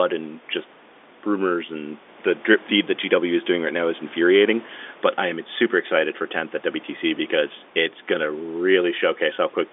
FUD and just rumors and the drip feed that GW is doing right now is infuriating. But I am super excited for 10th at WTC because it's gonna really showcase how quickly